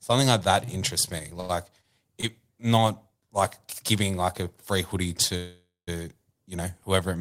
something like that interests me, like it not like giving like a free hoodie to you know whoever it